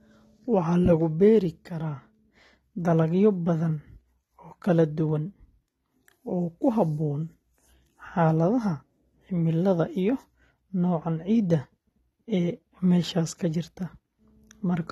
waxaa lagu beeri karaa dalagyo badan oo kala duwan oo ku habboon xaaladaha cimilada iyo nooca ciidda ee meeshaas ka jirta. Marka